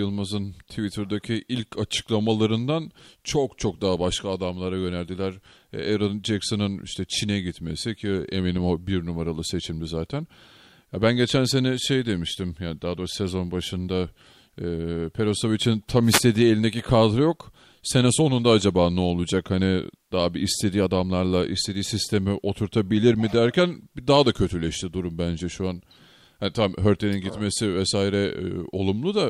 Yılmaz'ın Twitter'daki ilk açıklamalarından çok çok daha başka adamlara yöneldiler. E, Aaron Jackson'ın işte Çin'e gitmesi ki eminim o bir numaralı seçimdi zaten. Ya ben geçen sene şey demiştim yani daha doğrusu sezon başında e, Perosovic'in tam istediği elindeki kadro yok. Sene sonunda acaba ne olacak? Hani daha bir istediği adamlarla istediği sistemi oturtabilir mi derken daha da kötüleşti durum bence şu an. Yani tam Hörtel'in gitmesi vesaire e, olumlu da